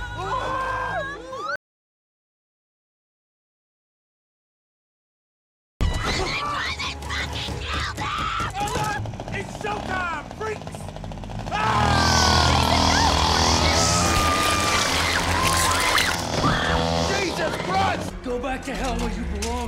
showtime, freaks! Ah! Jesus Christ! Go back to hell where you belong,